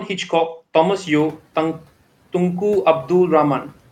Hitchcock Thomas Yeo Tunku Abdul Rahman